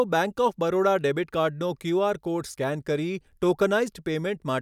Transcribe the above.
bank of Baroda debit કાર્ડનો Q R code scan કરી tokenised payment માટે